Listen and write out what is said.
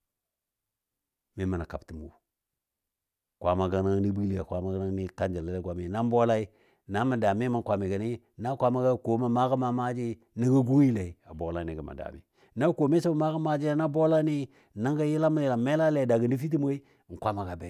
mi mə nən kabtəm wo. Kwaamagɔ nəngɔ ni bwililei, Kwaamagɔ nəngɔ ni kanjəl nile gwami. Na bolai, na mə daam mi mə kwaamigani, na Kwaamaga ko mə maa gəm maa maajigi nəngɔ gungile a bolai ni gəm mə daami. Na ko miso mə maa gəm maajile na bolani nəngɔ ƴəlam yəlam melali a daagɔ nəfitəm woi n Kwaamaga be